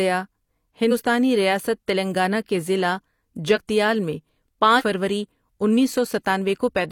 ضیاء ہندوستانی ریاست تلنگانہ کے ضلع جگتیال میں پانچ فروری انیس سو ستانوے کو پیدا